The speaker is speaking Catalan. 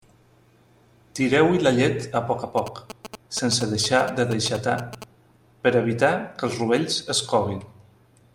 Tireu-hi la llet a poc a poc, sense deixar de deixatar, per a evitar que els rovells es coguin.